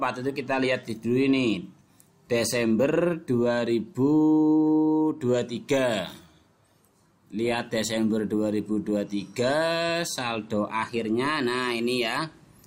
itu kita lihat di dulu ini. Desember 2023. Lihat Desember 2023 saldo akhirnya. Nah, ini ya.